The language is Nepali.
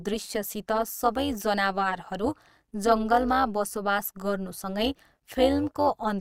दृश्यसित सबै जनावरहरू जङ्गलमा बसोबास गर्नुसँगै फिल्मको